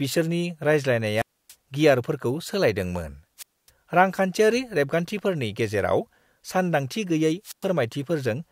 बिसोरनि रायज्लायनाया गियारफोरखौ सोलायदोंमोन, रांखान्थियारि रेबगान्थिफोरनि गेजेराव सानदांथि गैयै फोरमायथिफोरजों